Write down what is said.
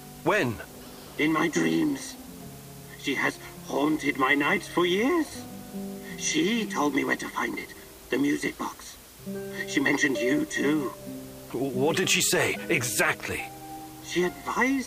When? In my dreams. She has haunted my nights for years. She told me where to find it. The music box. She mentioned you, too. What did she say, exactly? She advised